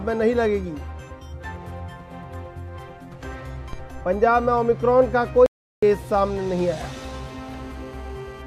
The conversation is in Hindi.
में नहीं लगेगी पंजाब में ओमिक्रॉन का कोई केस सामने नहीं आया